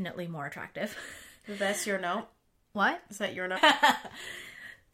infinitely more attractive. That's your note. What? Is that your note? yeah.